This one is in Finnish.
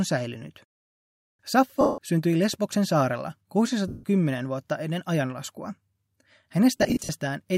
säilynyt. Saffo syntyi Lesboksen saarella 610 vuotta ennen ajanlaskua – Hänestä itsestään ei